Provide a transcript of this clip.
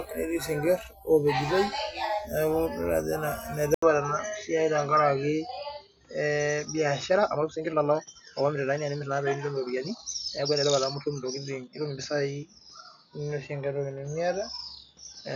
netii isnkir oopejitoi neaku idol ajo enetipat ena siai tenkaraki eee biashara amu isinkir leo oomiritai naa tenimir naa toi nitum iropiyiani niaku enetipat amu itum intokitin itum impisai ninosie enkaitoki ninmiata.